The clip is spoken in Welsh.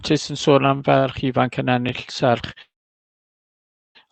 ramantus yn sôn am ferch ifanc yn ennill serch